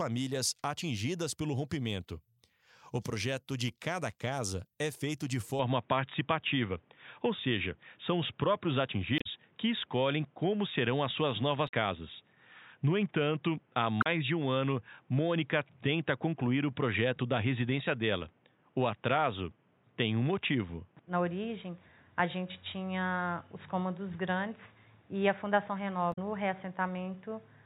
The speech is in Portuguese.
famílias atingidas pelo rompimento. O projeto de cada casa é feito de forma participativa, ou seja, são os próprios atingidos que escolhem como serão as suas novas casas no entanto, há mais de um ano, Mônica tenta concluir o projeto da residência dela. O atraso tem um motivo. Na origem, a gente tinha os cômodos grandes e a Fundação Renova, no reassentamento,